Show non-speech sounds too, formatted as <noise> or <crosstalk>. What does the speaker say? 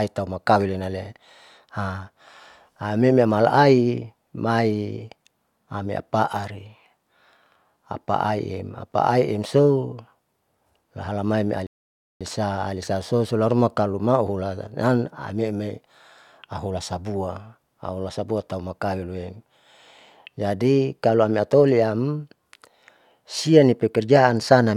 maukawinlenam <hesitation> hamemi mala aimai amiapaari apaaiem apa aiem so nahalamaiem alisa alisaso suharuma pokaloma hulan lean hameu auhula sabua, ahulasabua lamangkali jadi kalo amniataoliam sianipekerjaan